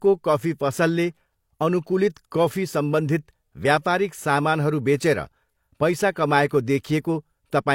coffee पसलले अनुकूलित coffee सम्बन्धित व्यापारिक सामानहरू बेचेर पैसा कमाएको देखिएको तपाईँ